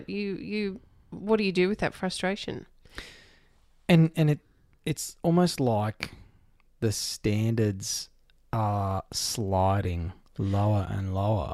you you what do you do with that frustration and and it it's almost like the standards are sliding lower and lower.